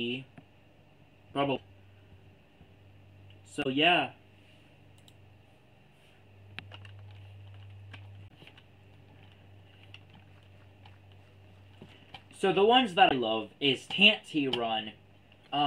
Probably yeah. So the ones that love is TNT Run, um,